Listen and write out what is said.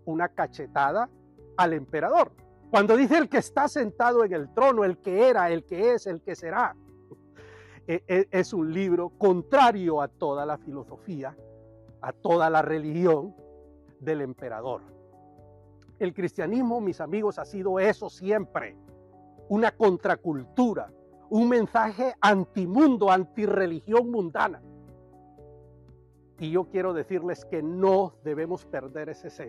una cachetada al emperador. Cuando dice el que está sentado en el trono, el que era, el que es, el que será, e, e, es un libro contrario a toda la filosofía, a toda la religión del emperador. El cristianismo, mis amigos, ha sido eso siempre, una contracultura, un mensaje antimundo, antirreligión mundana. Y yo quiero decirles que no debemos perder esa